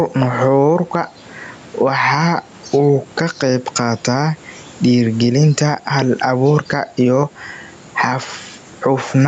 nuxurku waxa uu ka qaybqaata dhiirigelinta hal-abuurka iyo hufnaanta.